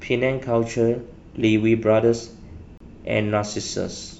Penang Culture Lee Wee Brothers and Narcissus